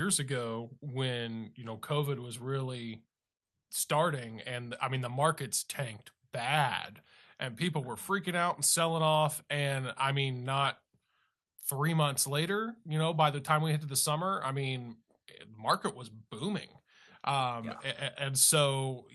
years ago, when you know COVID was really starting, and I mean the markets tanked bad, and people were freaking out and selling off, and I mean not three months later, you know, by the time we hit to the summer, I mean eh, the market was booming, um, yeah. and, so